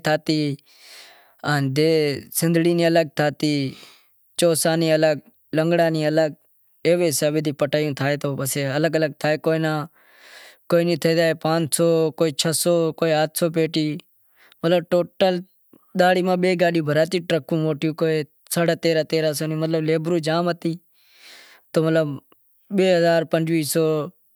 تھاتی سندھڑی نی الگ پٹائی تھاتی، چوسے نی الگ پٹائی تھاتی آن سنھڑی نی الگ تھاتی، ایوا نمونے الگ الگ پٹائی تھاتی، پانس سو کوئی ہات سو پیٹیوں مطلب ٹوٹل دہاڑی ماں بے گاڈیوں بھراجتیوں